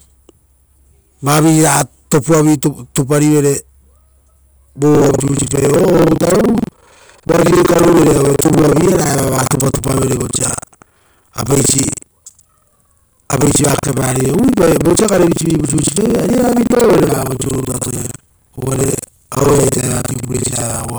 Vaviri ragaa topuavi tupatupa vo uva vusivusipai vo o vutarovu, voarire ikaurivere aue tuvuva via raa evoa va tupatupa vere vosa apeisi, apeisi vaa kekepa rivere. Vuipai vosa garevisivi vusivusipaire, ari eva tovovere vavoiso rutu atoia. Uvare auea ita eva vaa tubeless eva, uva